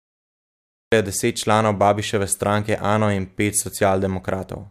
deset članov Babiševe stranke Ano in pet socialdemokratov.